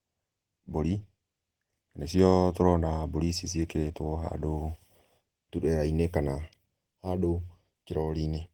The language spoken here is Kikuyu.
mbũri, nĩcio tũrona mbũri ici ciĩkĩrĩtwo handũ turera-inĩ kana, handũ kĩrori-inĩ,